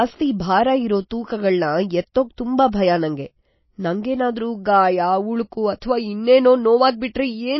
ಜಾಸ್ತಿ ಭಾರ ಇರೋ ತೂಕಗಳ್ನ ಎತ್ತೋಕ್ ತುಂಬಾ ಭಯ ನಂಗೆ. ನಂಗೇನಾದ್ರೂ ಗಾಯ, ಉಳುಕು ಅಥ್ವಾ ಇನ್ನೇನೋ ನೋವಾಗ್ಬಿಟ್ರೆ